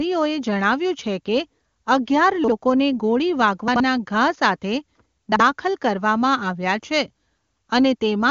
જણાવ્યુંં છે કે અગિયાર લોકોને ગોળી વાગવાના ઘા સાથે દાખલ કરવામાં આવ્યા છે અને